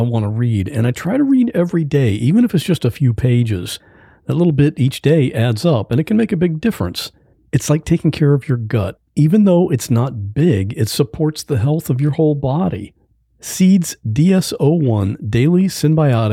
want to read and i try to read every day even if it's just a few pages that little bit each day adds up and it can make a big difference it's like taking care of your gut. Even though it's not big, it supports the health of your whole body. Seeds DS01 Daily Synbiotic